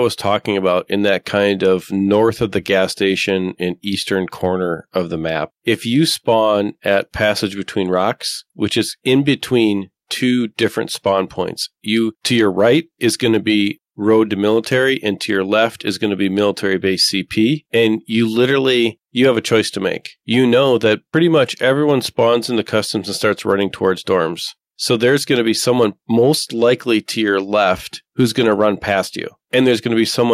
was talking about in that kind of north of the gas station and eastern corner of the map, if you spawn at Passage Between Rocks, which is in between two different spawn points, you to your right is going to be road to military and to your left is going to be military base cp and you literally you have a choice to make you know that pretty much everyone spawns into customs and starts running towards dorms so there's going to be someone most likely to your left who's going to run past you. And there's going to be someone